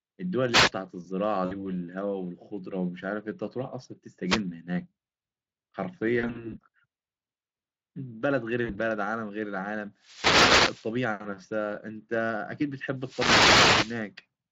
الدول اللي هي بتاعت الزراعة والهواء والخضرة ومش عارف إيه، أنت تروح أصلا تستجم هناك حرفيا بلد غير البلد عالم غير العالم آه، الطبيعة نفسها أنت أكيد بتحب الطبيعة اللي هناك